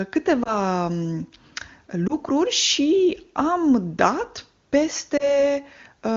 câteva lucruri și am dat peste ă,